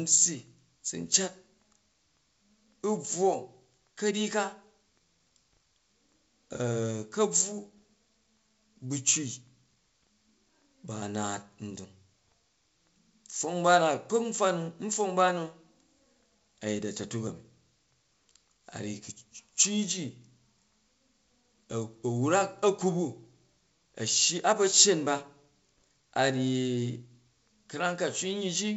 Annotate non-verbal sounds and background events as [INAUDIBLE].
byyi zu n cat u bvwo, ka̱ryyi ka [HESITATION] ka̱bvu bu̱ cui ba naat ndung pfwong nba na, a̱kpak npfwong nba nu a̱ta̱tuk a̱mi, aryyi ku cui ji a wrak a̱kup k a̱shyi a baccen ba, aryyi ka̱ram ka cunyyi ji